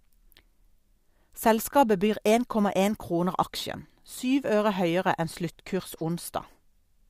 Selskapet byr 1,1 kroner aksjen, syv øre høyere enn sluttkurs onsdag.